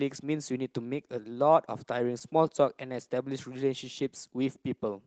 colleagues means you need to make a lot of tiring small talk and establish relationships with people